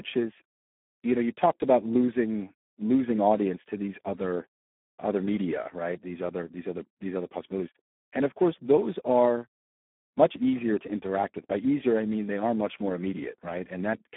is, you know, you talked about losing losing audience to these other other media, right? These other these other these other possibilities, and of course those are much easier to interact with. By easier, I mean they are much more immediate, right? And that